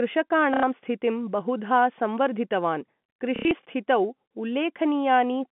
कृषकाणां स्थितिं बहुधा संवर्धितवान्, कृषिस्थितौ उल्लेखनीयानि